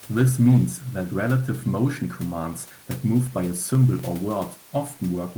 This means that relative motion commands that move by a symbol or word often work